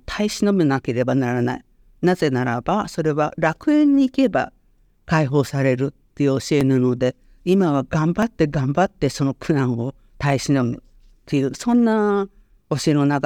耐え忍ぶなければならないなぜならばそれは楽園に行けば解放されるっていう教えなので今は頑張って頑張ってその苦難を耐え忍ぶっていうそんな教えの中